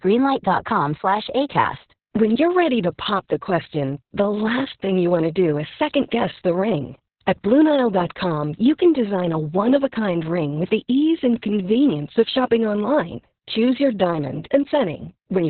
greenlight.com slash ACAST. When you're ready to pop the question, the last thing you want to do is second guess the ring. At Bluenile.com, you can design a one of a kind ring with the ease and convenience of shopping online. Choose your diamond and setting. When you